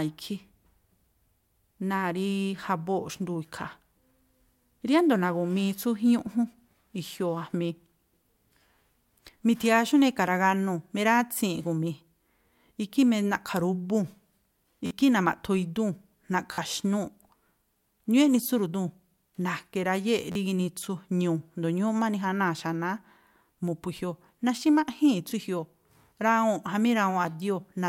ikhí, náa̱ rííí jabóo̱ꞌ xndúu̱ ikhaa̱. Riándo̱ nagu̱mii tsú ijín ñúꞌjún, i̱jioo̱ a̱jmi̱i, mithia̱a xújnii e̱ka̱ raganuu̱, mirátsii̱nꞌ igu̱mii̱, ikhí na̱ꞌkha̱ ríbúu̱n, ikhí nama̱ꞌthoo idúu̱n, na̱ꞌkha̱ xnúu̱ꞌ. Ñúúꞌ eꞌni tsú ru̱dúu̱n, na̱ke̱ rayée̱ꞌ rí ginitsu, ñuu̱, a̱jndo̱ ñúúꞌ má nijánáa̱ xanáá mu̱phu̱ i̱jioo̱. Naxímáꞌjíi̱n tsú i̱jioo̱, rawuu̱nꞌ jamí rawuunꞌ a̱dióo̱